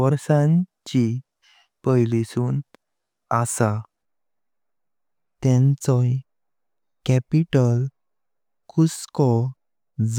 वरसाची पयलिसून आसा। तेन्ची कॅपिटल कुस्को